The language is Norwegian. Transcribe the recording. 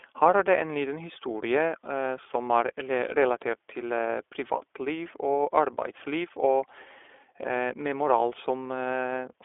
Her er det en liten historie som er ele relatert til privatliv og arbeidsliv, og med moral som